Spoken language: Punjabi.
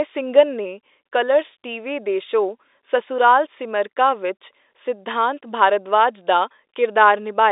ਰਾਇਸਿੰਘਨ ਨੇ ਕਲਰਜ਼ ਟੀਵੀ ਦੇ ਸ਼ੋਅ ਸਸੁਰਾਲ ਸਿਮਰ ਕਾ ਵਿੱਚ ਸਿਧਾਂਤ ਭਾਰਦਵਾਜ ਦਾ ਕਿਰਦਾਰ ਨਿਭਾਇਆ